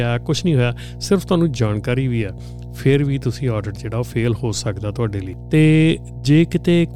ਆਇਆ ਕੁਝ ਨਹੀਂ ਹੋਇਆ ਸਿਰਫ ਤੁਹਾਨੂੰ ਜਾਣਕਾਰੀ ਵੀ ਆ ਫਿਰ ਵੀ ਤੁਸੀਂ ਆਡਿਟ ਜਿਹੜਾ ਉਹ ਫੇਲ ਹੋ ਸਕਦਾ ਤੁਹਾਡੇ ਲਈ ਤੇ ਜੇ ਕਿਤੇ